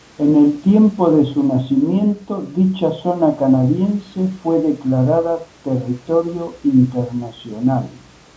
En el tiempo de su nacimiento, dicha zona canadiense fue declarada Territorio Internacional.